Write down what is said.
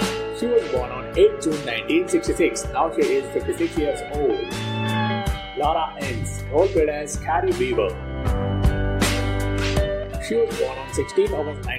She was born on 8 June 1966. Now she is 56 years old. Laura Innes, noted as Kerry Weaver. She was born on 16 August